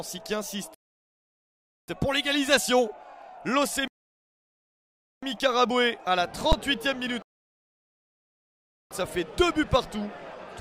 Nancy qui insiste pour l'égalisation. L'Osemi Karaboué à la 38e minute, ça fait deux buts partout.